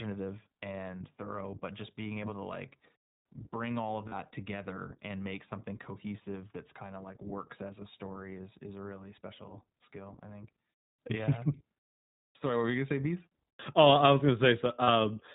imaginative and thorough but just being able to like bring all of that together and make something cohesive that's kind of like works as a story is is a really special skill i think yeah sorry what were you gonna say bees oh i was gonna say so um